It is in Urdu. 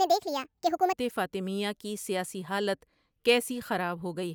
نے دیکھ لیا کہ حکومت فاطمیہ کی سیاسی حالت کیسی خراب ہو گئی